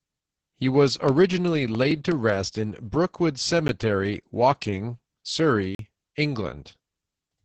He was originally laid to rest in Brookwood Cemetery, Woking, Surrey, England.